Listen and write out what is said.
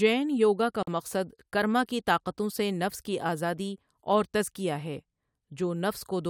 جین یوگا کا مقصد کرما کی طاقتوں سے نفس کی آزادی اور تزکیہ ہے، جو نفس کو